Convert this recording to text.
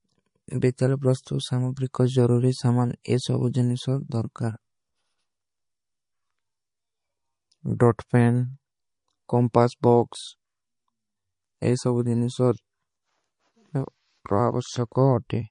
ଵିଦ୍ଧ୍ଯାଲୋ ପ୍ରସ୍ତୁ ସାମଵ୍ରିକ ଜରୂରୀ ସାମାନ ଏସା ଉଜେନିଷର ଦର୍କର। ଡଟଫେନ, କଂପାସ, ବକ୍ସ, ଏସା ଉଜେନିଷର, ପ୍ରାଵସ୍ଯକୋଟୀ।